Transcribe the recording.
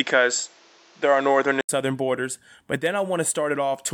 because there are northern and southern borders. But then I want to start it off to